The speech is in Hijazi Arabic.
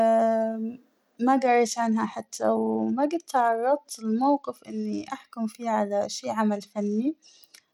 ،اا- ما جريت عنها حتى وما جت تعرضت لموقف إنى أحكم فيه على شى عمل فنى ،